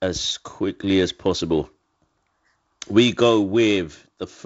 as quickly as possible. We go with the